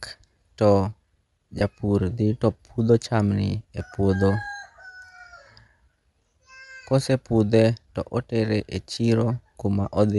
to japur dhi to pudho cham ni e puodho. Kosepudhe to otere echiro kuma odhi